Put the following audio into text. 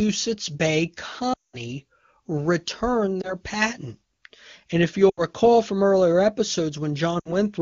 Bay Colony return their patent. And if you'll recall from earlier episodes when John Winthrop